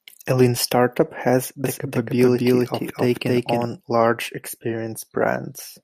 A lean startup has the capability of taking on large experienced brands.